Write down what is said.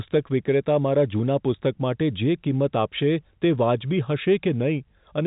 પુસ્તક વિક્રેતા મારા જૂના પુસ્તક માટે જે કિંમત આપશે તે વાજબી હશે કે નહીં